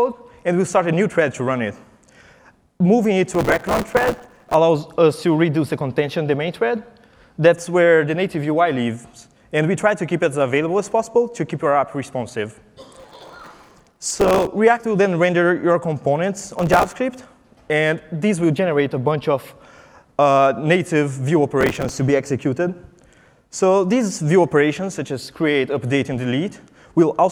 and we'll start a new thread to run it. Moving it to a background thread allows us to reduce the contention in the main thread. That's where the native UI lives. And we try to keep it as available as possible to keep your app responsive. So React will then render your components on JavaScript, and these will generate a bunch of uh, native view operations to be executed. So these view operations, such as create, update, and delete, will also